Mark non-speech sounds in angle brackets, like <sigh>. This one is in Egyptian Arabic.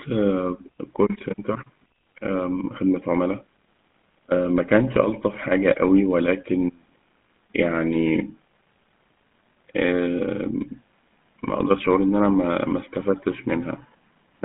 كول سنتر <hesitation> خدمة عملا مكنش ألطف حاجة أوي، ولكن يعني <hesitation> مقدرش أقول إن أنا م- مستفدتش منها.